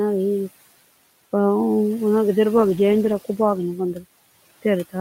ru hinig. Aũ ina gideru kuba daha bag jeyintira ginna gontirig teere